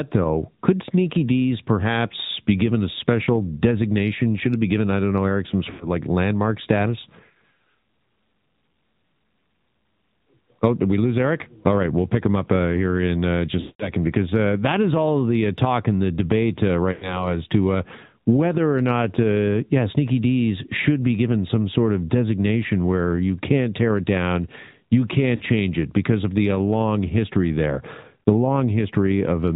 though, could Sneaky Dee's perhaps be given a special designation? Should it be given, I don't know, Eric, some sort like landmark status? Oh, did we lose Eric? All right, we'll pick him up uh, here in uh, just second because uh, that is all the talk and the debate right as to whether or not, uh, yeah, sneaky Dee's should be given some sort of designation where you can't tear it down, you can't change it because of the uh, long history there. The long history of a uh,